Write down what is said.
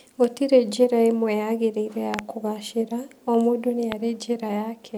Gũtirĩ njĩra ĩmwe yagĩrĩire ya kũgaacĩra, o mũndũ nĩ arĩ njĩra yake